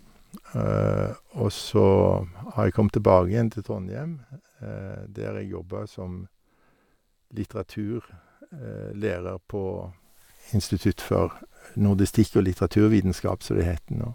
Og så har jeg kommet tilbake igjen til Trondhjem, der jeg jobba som litteraturlærer på Institutt for nordistikk og litteraturvitenskap, som det heter nå.